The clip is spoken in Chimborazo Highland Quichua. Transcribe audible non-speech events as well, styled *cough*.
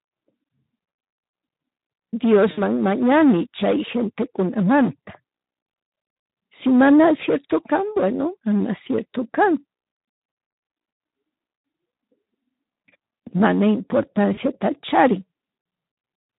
Diosman mañani chay gentekunamanta, si mana cierto kan bueno man cierto kan, *noise* mana importanciata charin